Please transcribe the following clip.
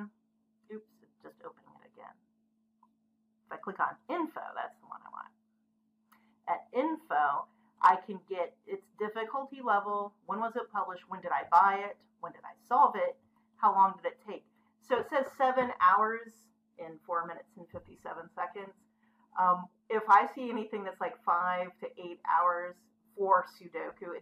click on info. That's the one I want. At info, I can get its difficulty level. When was it published? When did I buy it? When did I solve it? How long did it take? So it says seven hours in four minutes and 57 seconds. Um, if I see anything that's like five to eight hours for Sudoku, it